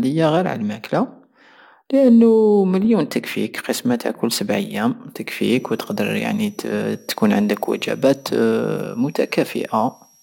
هدية غير علا الماكلة لانو مليون تكفيك قيس ما تاكل سبعة ايام تكفيك وتقدر يعني ت- تكون عندك الوجبات متكافئة